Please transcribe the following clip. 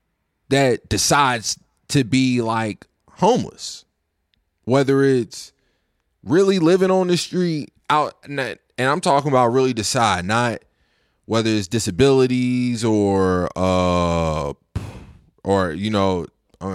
that decides to be like homeless, whether it's really living on the street out, and I'm talking about really decide, not whether it's disabilities or uh or you know uh,